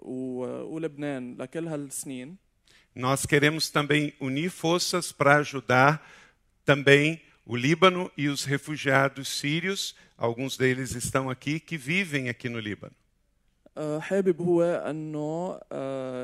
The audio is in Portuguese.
Nós queremos também unir forças para ajudar também o Líbano e os refugiados sírios, alguns deles estão aqui, que vivem aqui no Líbano. آه، حابب هو انه آه،